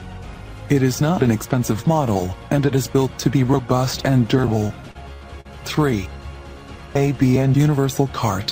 It is not an expensive model, and it is built to be robust and durable. 3. ABN Universal Cart